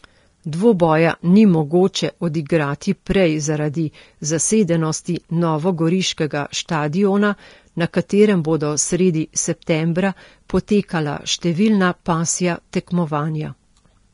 Dvoboja ni mogoče odigrati prej zaradi zasedenosti novogoriškega štadiona, na katerem bodo sredi septembra potekala številna pasja tekmovanja.